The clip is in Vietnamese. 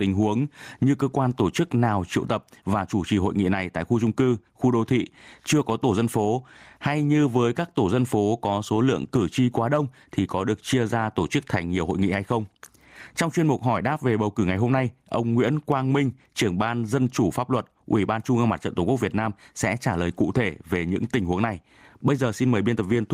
tình huống như cơ quan tổ chức nào triệu tập và chủ trì hội nghị này tại khu trung cư, khu đô thị chưa có tổ dân phố hay như với các tổ dân phố có số lượng cử tri quá đông thì có được chia ra tổ chức thành nhiều hội nghị hay không. Trong chuyên mục hỏi đáp về bầu cử ngày hôm nay, ông Nguyễn Quang Minh, trưởng ban dân chủ pháp luật Ủy ban Trung ương Mặt trận Tổ quốc Việt Nam sẽ trả lời cụ thể về những tình huống này. Bây giờ xin mời biên tập viên Thu